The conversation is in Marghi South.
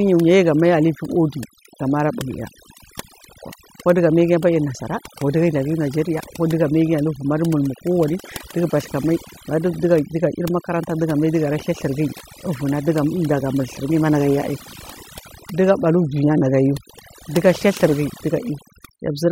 yi a livi udi gamai aleba bugiya kodiga mai gin alar e erin nasara kodiga indagin u nigeria kodigamagin alu vumari mulmu kamari digu baska mai maja diga in makaranta digamai gale gur thur gin uvuna diga an diga mul thur ginma nagayi ai diga abalu dunya nagayiai dighthir gin nagayi ai zirgi